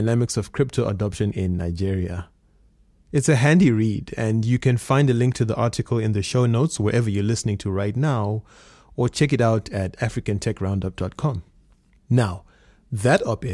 dynamics of crypto adoption in Nigeria. It's a handy read, and you can find a link to the article in the show notes wherever you're listening to right now, or check it out at africantechroundup.com. Now, that op